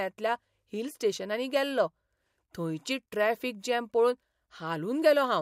Hill स्टेशनांनी गेल्लो, थंयची ट्रॅफिक जॅम पळोवन हालून गेलों हांव!